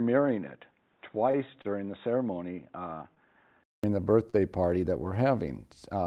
premiering it twice during the ceremony, uh, during the birthday party that we're having. Uh,